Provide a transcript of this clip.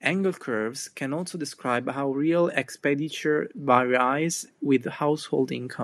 Engel curves can also describe how real expenditure varies with household income.